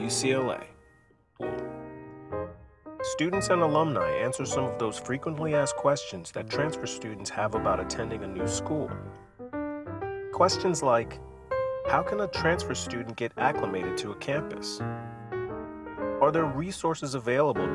UCLA. Students and alumni answer some of those frequently asked questions that transfer students have about attending a new school. Questions like How can a transfer student get acclimated to a campus? Are there resources available